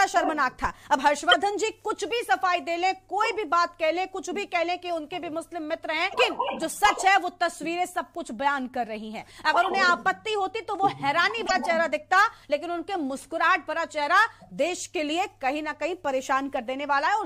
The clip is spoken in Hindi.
शर्मनाक था अब हर्षवर्धन जी कुछ भी सफाई दे ले कोई भी बात कह ले कुछ भी कह ले कि उनके भी मुस्लिम मित्र हैं लेकिन जो सच है वो तस्वीरें सब कुछ बयान कर रही हैं अगर उन्हें आपत्ति होती तो वो हैरानी भरा चेहरा दिखता लेकिन उनके मुस्कुराहट भरा चेहरा देश के लिए कहीं ना कहीं परेशान कर देने वाला है और